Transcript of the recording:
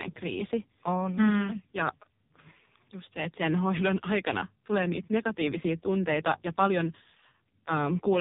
kriisi. On. Mm. Ja just se, että sen hoidon aikana tulee niitä negatiivisia tunteita ja paljon äm, kuulee